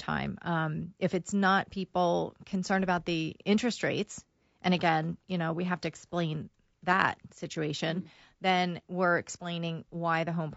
time. Um, if it's not people concerned about the interest rates, and again, you know, we have to explain that situation, mm-hmm. then we're explaining why the home